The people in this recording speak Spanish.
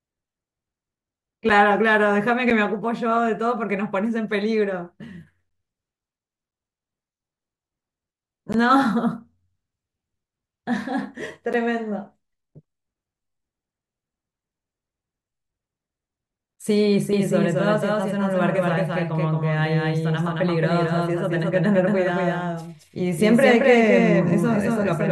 Claro, claro, déjame que me ocupo yo de todo porque nos pones en peligro. No, tremendo. Sí, sí, sobre todo si estás en un lugar que sabes que como que hay zonas más peligrosas y eso tenés que tener cuidado. Y siempre hay que, mm, eso, eso lo